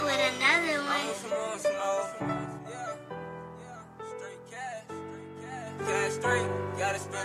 with another one.